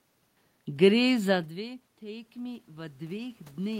Gre za dve tekmi v dveh dneh.